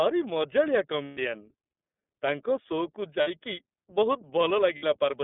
ଭାରି ମଜାଳିଆ କମେଡିଆନ୍ । ତାଙ୍କ ଶୋ'କୁ ଯାଇକି ବହୁତ ଭଲ ଲାଗିଲା, ପାର୍ବତୀ